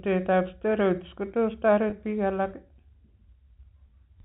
Rutetab steroids kotos koteret biik alak.